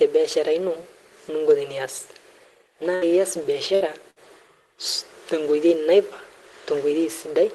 biashara ino ningoru enias, naa ias biashara te nkoitoi sidai